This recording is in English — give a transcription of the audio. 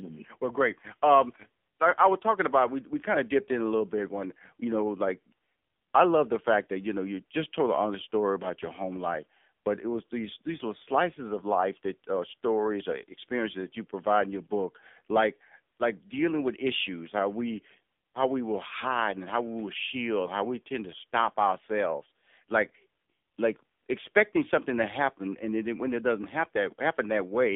me. Well, great. Um, I, was talking about we we kind of dipped in a little bit when you know, like, I love the fact that you know you just told an honest story about your home life but it was these these little slices of life that uh, stories or experiences that you provide in your book, like like dealing with issues, how we how we will hide and how we will shield, how we tend to stop ourselves, like like expecting something to happen, and then when it doesn't happen that happen that way,